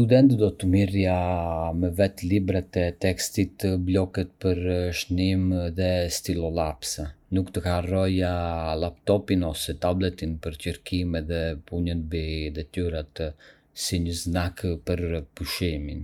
student, do të merrja me vete librat e tekstit, blloqet për shënime dhe stilolapsa. Nuk do të harroja laptopin ose tabletin për kërkime dhe punën mbi detyrat, dhe një snack për pushimin.